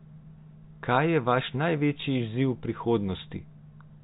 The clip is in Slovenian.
Kaj je vaš največji izziv v prihodnosti?